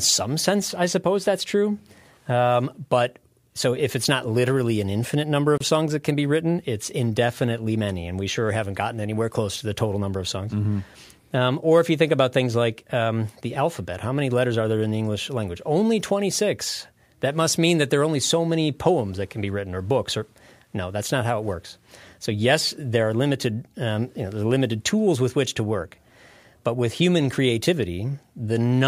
some sense, I suppose that's true. Um, but so if it's not literally an infinite number of songs that can be written, it's indefinitely many. And we sure haven't gotten anywhere close to the total number of songs. Mm-hmm. Um, or if you think about things like um, the alphabet, how many letters are there in the English language? Only 26. That must mean that there are only so many poems that can be written or books or no, that's not how it works. So yes, there are limited, um, you know, there are limited tools with which to work. But with human creativity, the number